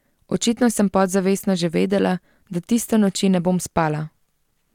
Očitno sem podzavestno že vedela, da tiste noči ne bom spala.